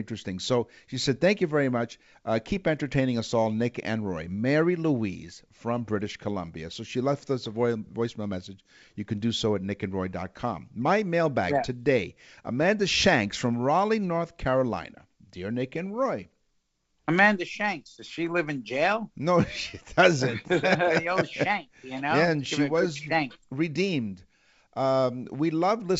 interesting. So she said, Thank you very much. Uh, keep entertaining us all, Nick and Roy. Mary Louise from British Columbia. So she left us a vo- voicemail message. You can do so at nickandroy.com. My mailbag yeah. today Amanda Shanks from Raleigh, North Carolina. Dear Nick and Roy, Amanda Shanks, does she live in jail? No, she doesn't. the old Shank, you know? Yeah, and she was Shank. redeemed. Um, we love